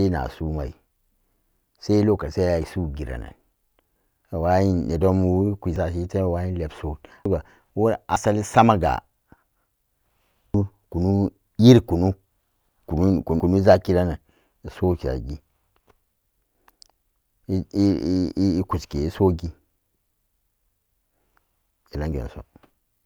na sumai sai lokaci'an ayi sugira'nan nedonbu i'kushi ashi te mawayin lebson soga wora asalin samaga kunu-kunu yiri kunu, kunun zakiran-nan isokegi i'sogi tenan geenso